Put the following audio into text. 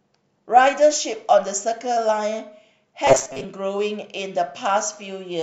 ridership on the Circle Line has been growing in the past few